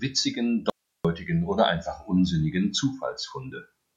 witzigen, doppeldeutigen oder einfach unsinnigen Zufallsfunde.